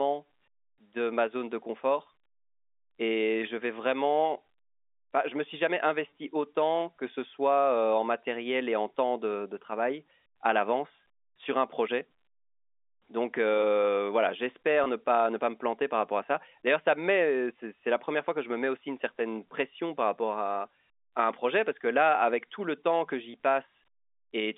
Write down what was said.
de ma zone de confort et je vais vraiment bah, je me suis jamais investi autant que ce soit en matériel et en temps de, travail à l'avance sur un projet. Donc voilà, j'espère ne pas, ne pas me planter par rapport à ça. D'ailleurs, ça met, c'est la première fois que je me mets aussi une certaine pression par rapport à, un projet, parce que là, avec tout le temps que j'y passe et